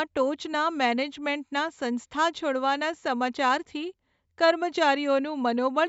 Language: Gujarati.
ટોચના મેનેજમેન્ટના સંસ્થા છોડવાના સમાચારથી કર્મચારીઓનું મનોબળ